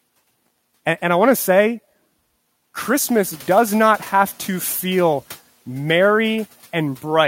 And, and I want to say, Christmas does not have to feel merry and bright